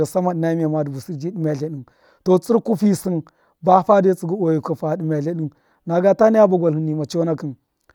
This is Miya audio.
sama ṫna miya ma dṫ busṫ dṫbṫ dṫma tladṫ to tsṫrku fi sṫn bafado yi ka fa dṫma tladṫ naga ta nay aba gwalhu nima chonakṫn